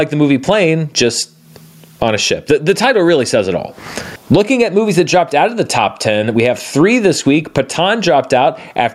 like the movie Plane, just on a ship. The, the title really says it all. Looking at movies that dropped out of the top 10, we have three this week. Pathaan dropped out after